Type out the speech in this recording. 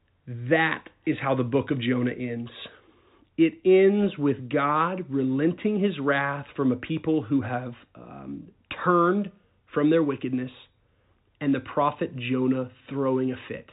That is how the book of Jonah ends. It ends with God relenting his wrath from a people who have um, turned from their wickedness and the prophet Jonah throwing a fit,